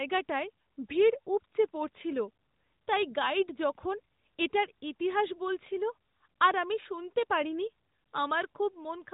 জায়গাটায় ভিড় উপচে পড়ছিল, তাই গাইড যখন এটার ইতিহাস বলছিল আর আমি শুনতে পারিনি, আমার খুব মনখারাপ